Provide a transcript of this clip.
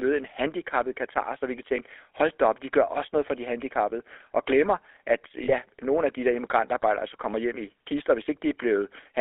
møde en handicappet Katar, så vi kan tænke, hold da op, de gør også noget for de handicappede, og glemmer, at ja, nogle af de der immigrantarbejdere altså kommer hjem i kister, hvis ikke de er blevet